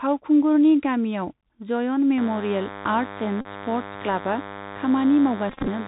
फावखुंगुरनि गामिआव जयन memorial arts and sports क्लाबआ खामानि मावगासिनो